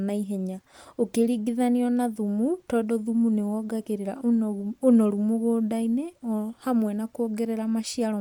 na ihenya ũkĩringithanio na thumu, tondũ thumu nĩ wongagĩrĩra ũnoru mũgũnda-inĩ, o hamwe na kuongerera maciaro